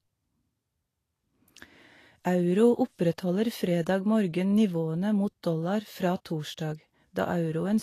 Euro opprettholder fredag morgen nivåene mot dollar fra torsdag, da euroen